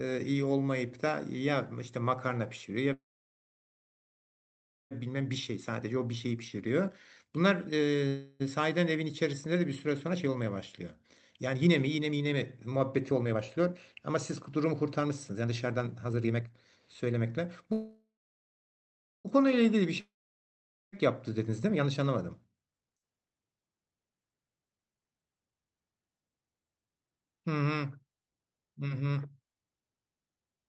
e, iyi olmayıp da ya işte makarna pişiriyor ya bilmem bir şey sadece o bir şeyi pişiriyor. Bunlar e, sahiden evin içerisinde de bir süre sonra şey olmaya başlıyor. Yani yine mi yine mi yine mi muhabbeti olmaya başlıyor. Ama siz durumu kurtarmışsınız. Yani dışarıdan hazır yemek söylemekle. Bu konuyla ilgili bir şey yaptı dediniz değil mi? Yanlış anlamadım. Hı hı, hı hı.